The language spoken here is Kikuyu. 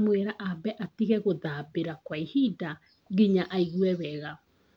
amwĩra ambe atige gũthabĩra kwa ihinda nginya aigũe wega